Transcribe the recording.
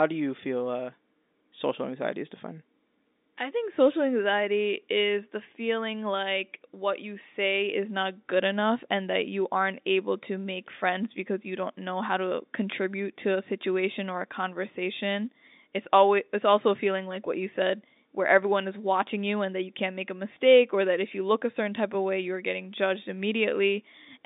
do you feel uh, social anxiety is defined? I think social anxiety is the feeling like what you say is not good enough and that you aren't able to make friends because you don't know how to contribute to a situation or a conversation. It's always it's also feeling like what you said where everyone is watching you and that you can't make a mistake or that if you look a certain type of way you're getting judged immediately